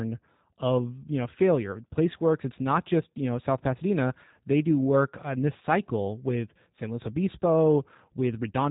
of you know failure. PlaceWorks, it's not just you know South Pasadena. They do work on this cycle with San Luis Obispo, with Redondo